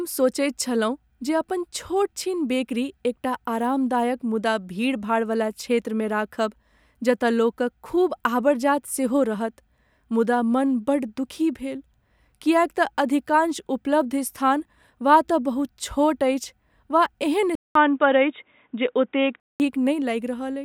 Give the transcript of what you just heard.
सोचैत छलहुँ जे अपन छोटछीन बेकरी एकटा आरामदायक मुदा भीड़भाड़वला क्षेत्रमे राखब जतय लोकक खूब अबरजात सेहो रहत मुदा मन बड़ दुखी भेल किएक तँ अधिकांश उपलब्ध स्थान वा तँ बहुत छोट अछि वा एहन स्थान पर अछि जे ओतेक ठीक नहि लागि रहल